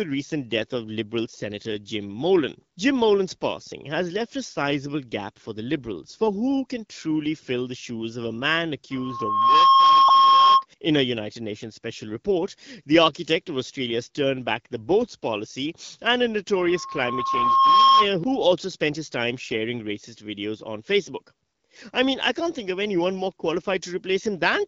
the recent death of Liberal Senator Jim Molan. Jim Molan's passing has left a sizable gap for the Liberals, for who can truly fill the shoes of a man accused of war crimes in Iraq in a United Nations special report, the architect of Australia's turn back the boats policy, and a notorious climate change denier who also spent his time sharing racist videos on Facebook? I mean, I can't think of anyone more qualified to replace him than